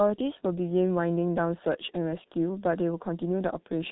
authorities will begin winding down search and rescue but they will continue the operation